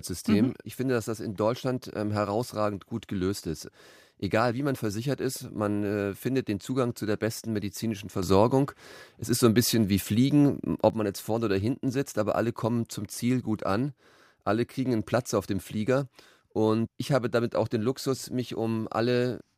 Gesundheitssystem. Mhm. Ich finde, dass das in Deutschland ähm, herausragend gut gelöst ist egal wie man versichert ist, man äh, findet den Zugang zu der besten medizinischen Versorgung. Es ist so ein bisschen wie Fliegen, ob man jetzt vorne oder hinten sitzt, aber alle kommen zum Ziel gut an. Alle kriegen einen Platz auf dem Flieger und ich habe damit auch den Luxus, mich um alle